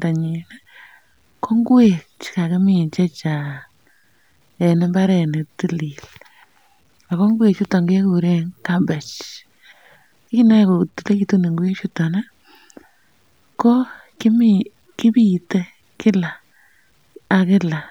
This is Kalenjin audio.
tabandanyin ko kwek chekakimin chechaang en imbaret ne tilil ago ikwek ichuton kekuren cabbage kin neyae kotililekitu ikwek ichuton ko ki ko kobite Kila ak Kila